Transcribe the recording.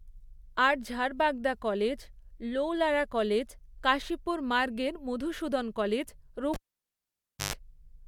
আর Jharbagda college, Laulara college, Kashipur মার্গের Madhusudan college,